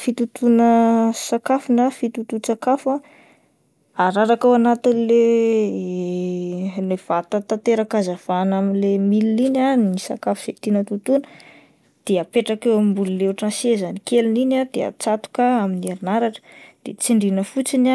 fitotoana sakafo na fitoton-tsakafo ah, araraka ao anatin'le le vata tantera-kazavana amin'le milina iny ah ny sakafo izay tiana totoina de apetraka eo ambon'ilay ohatran'ny sezany keliny iny de atsatoka amin'ny herinaratra de tsindriana fotsiny